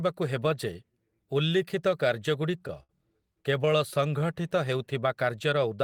ରଖିବାକୁ ହେବ ଯେ ଉଲ୍ଲିଖିତ କାର୍ଯ୍ୟଗୁଡ଼ିକ କେବଳ ସଂଘଠିତ ହେଉଥିବା କାର୍ଯ୍ୟର